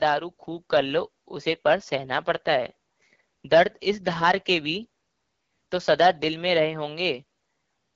दारू खूब कर लो उसे पर सहना पड़ता है दर्द इस धार के भी तो सदा दिल में रहे होंगे